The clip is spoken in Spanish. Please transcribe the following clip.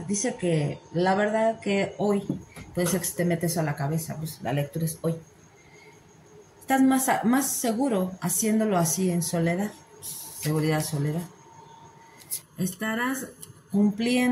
Dice que la verdad que hoy, puede ser que te metes a la cabeza, pues la lectura es hoy. Estás más, más seguro haciéndolo así en soledad, seguridad, soledad. Estarás cumpliendo